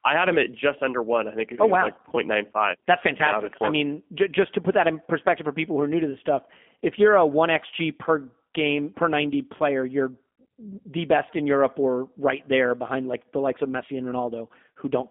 I had him at just under one. I think it oh, was wow. like 0.95. That's fantastic. I mean, j- just to put that in perspective for people who are new to this stuff, if you're a 1xg per game per 90 player, you're the best in Europe or right there behind like the likes of Messi and Ronaldo who don't